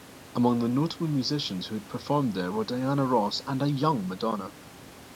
Among the notable musicians who performed there were Diana Ross and a young Madonna.